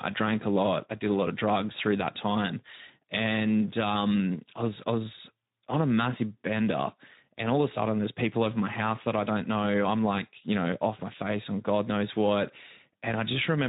I drank a lot. I did a lot of drugs through that time, and um, I was I was on a massive bender. And all of a sudden, there's people over my house that I don't know. I'm like, you know, off my face on God knows what. And I just remember